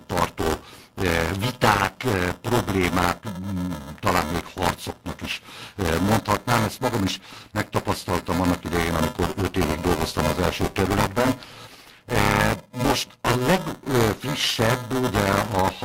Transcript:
tartó viták, problémák, mm, talán még harcoknak is mondhatnám. Ezt magam is megtapasztaltam annak idején, amikor öt évig dolgoztam az első kerületben, most a legfrissebb, ugye a